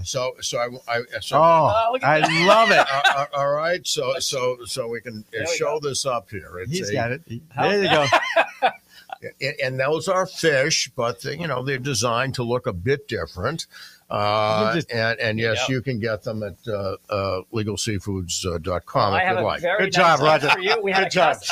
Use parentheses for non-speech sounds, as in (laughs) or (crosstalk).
So so I. I so, oh, uh, I love it. Uh, uh, all right. So so so we can show this up here. It's He's a, got it. there you go. (laughs) and those are fish, but you know they're designed to look a bit different. Uh, just, and, and yes, you, you can get them at uh, uh, legal IndividualSeafoods.com uh, if you'd like. Good nice job, Roger. For you. We had a, cus-